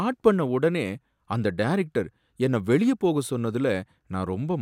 start பண்ண ஒடனே அந்த டைரக்டர் என்னை வெளிய போக சொன்னதுல நான் ரொம்ப